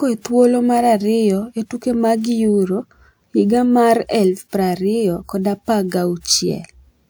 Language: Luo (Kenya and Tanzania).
e thuolo mar ariyo e tuke mag Euro 2016.